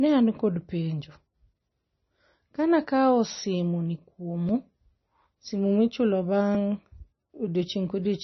ne an kod penjo. Kana kawo simu ni kuomu sime michulo bang' odiochieng'